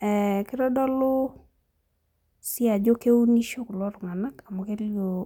kitodolu sii ajo keunisho kulo tunganak. amu kelio